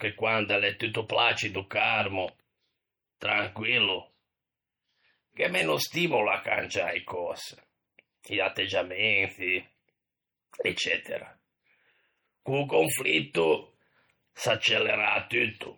che quande l'é tutto placido, carmo, tranquillo, gh'é meno stimolo à cangiâ e cöse, i atteggiamenti, eccetera. Co-o conflitto s'accelera tutto.